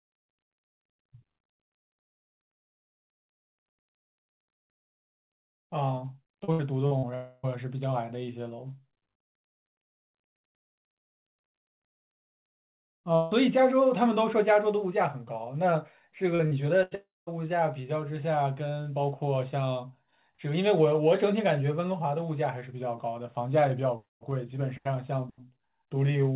啊，都是独栋，然或者是比较矮的一些楼。哦，所以加州他们都说加州的物价很高，那这个你觉得加物价比较之下，跟包括像这个，因为我我整体感觉温哥华的物价还是比较高的，房价也比较贵，就独立